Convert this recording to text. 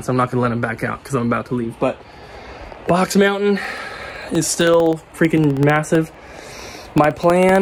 so I'm not gonna let him back out because I'm about to leave. But Box Mountain is still freaking massive. My plan